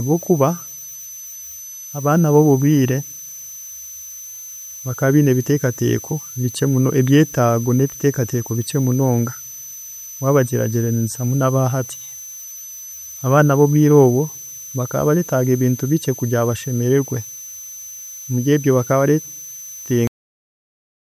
habwokuba abaana bobwe bwiire bakaba biine ebyeetaago nebiteekateeko bikye munonga wabagyeraa gyeraniisamu naba hati, abaana bobwe bwiire bakaba bareetaaga ebintu bikye kugira ngu bashemererwe. Muri ebyo bakaba bareetenga